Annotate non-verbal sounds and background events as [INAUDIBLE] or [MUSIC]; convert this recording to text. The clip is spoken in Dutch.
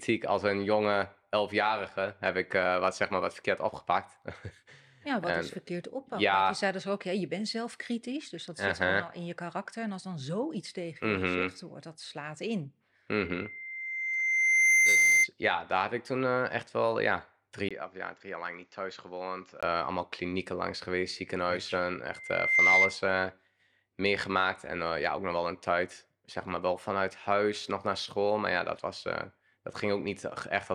als een jonge jarige heb ik wat, zeg maar, wat verkeerd opgepakt. [LAUGHS] Ja, wat is verkeerd op? Ja. Je zei dus ook, ja, je bent zelf kritisch, dus dat zit allemaal in je karakter. En als dan zoiets tegen je mhm. gezegd wordt, dat slaat in. Mhm. Dus ja, daar had ik toen eh, echt wel, ja, drie, of, drie jaar lang niet thuis gewoond. Uh, allemaal klinieken langs geweest, ziekenhuizen, echt eh, van alles meegemaakt. En ja, ook nog wel een tijd, zeg maar wel vanuit huis nog naar school. Maar ja, dat, was, dat ging ook niet echt als